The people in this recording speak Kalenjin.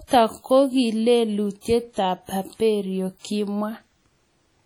"Nitok ko ki lelutietab berberio"kimwa